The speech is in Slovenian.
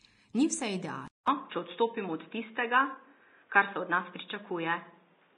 Ni vse idealno, če odstopimo od tistega, kar se od nas pričakuje.